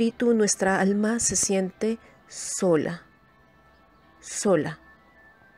nuestra alma se siente sola sola,